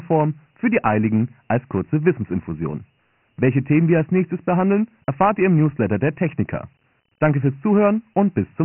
Langform, für die Eiligen als kurze Wissensinfusion. Welche Themen wir als nächstes behandeln, erfahrt ihr im Newsletter der Techniker. Danke fürs Zuhören und bis zum